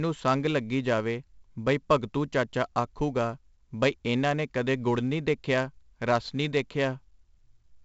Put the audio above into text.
ਸੰਗ ਲੱਗੀ ਜਾਵੇ ਬਈ ਭਗਤੂ ਚਾਚਾ ਆਖੂਗਾ ਬਈ ਇਨ੍ਹਾਂ ਨੇ ਕਦੇ ਗੁੜ ਨੀ ਦੇਖਿਆ, ਰਸ ਨੀ ਦੇਖਿਆ.